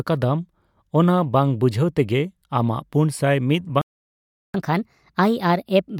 ᱟᱠᱟᱫᱟᱢ ᱚᱱᱟ ᱵᱟᱝ ᱵᱩᱡᱷᱟᱹᱣ ᱛᱮᱜᱮ ᱟᱢᱟᱜ ᱯᱩᱱᱥᱟᱭ ᱢᱤᱛ ᱵᱟᱝᱠᱷᱟᱱ ᱟᱭᱹᱟᱨ ᱮᱷᱹ